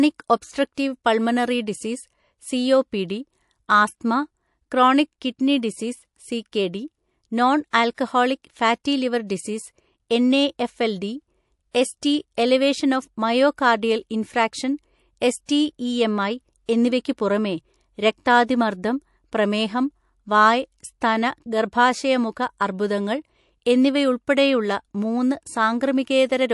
obstructive pulmonary disease (COPD) , asthma, chronic kidney disease (CKD) , non alcoholic fatty liver disease (N A F L D ), ST elevation of myocardial infarction (S T E M I ) എന്നിവയ്ക്ക് പുറമേ, രക്താതിമർദ്ദം, പ്രമേഹം, വായ്, സ്തന, ഗർഭാശയമുഖ അർബുദങ്ങൾ എന്നിവയുൾപ്പെടെയുള്ള മൂന്ന് സാംക്രമികേതര